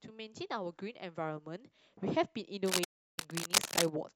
to maintain our green environment we have been innovating and greening skywards